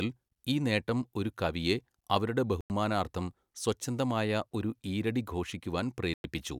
ഈ നേട്ടം ഒരു കവിയെ അവരുടെ ബഹുമാനാർത്ഥം സ്വച്ഛന്ദമായ ഒരു ഈരടി ഘോഷിക്കുവാൻ പ്രേരിപ്പിച്ചു.